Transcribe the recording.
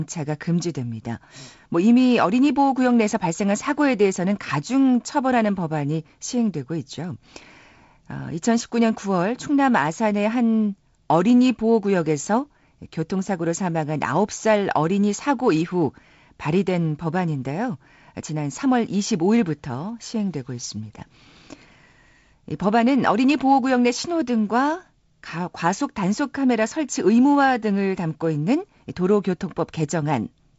금지됩니다. 뭐 이미 어린이 보호구역 내에서 발생한 사고에 대해서는 가중 처벌하는 법안이 시행되고 있죠. 2019년 어, 9월 충남 아산의 한 어린이 보호구역에서 교통사고로 사망한 9살 어린이 사고 이후 발의된 법안인데요. 지난 3월 25일부터 시행되고 있습니다. 이 법안은 어린이 보호구역 내 신호등과 과속 단속 카메라 설치 의무화 등을 담고 있는 도로교통법 개정안